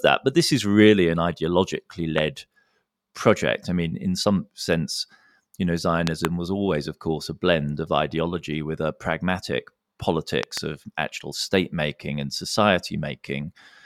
that, but this is really an ideologically led project. I mean, in some sense, you know, Zionism was always, of course, a blend of ideology with a pragmatic politics of actual state making and society making,